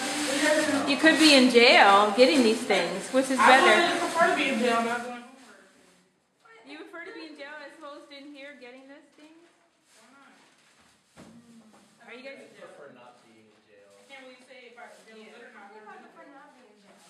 You could be in jail getting these things, which is better. I prefer to be in jail, not doing homework. You prefer to be in jail as opposed to in here getting those things? Why not? Hmm. Are you guys? I prefer not being in jail. Can't we say if I was jail yeah. or not? I prefer not being in jail.